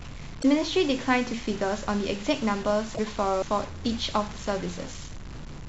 ministry declined to figures on the exact numbers referrals for each of the services